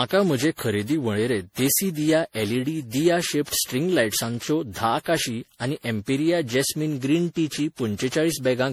म्हाका म्हजे खरेदी वळेरेंत देसिदिया एल.ई.डी. दिया शेप्ड स्ट्रिंग लायट्सांच्यो धा काशी आनी एम्पिरिया जास्मिन ग्रीन टीचीं पंचेचाळीस बॅगां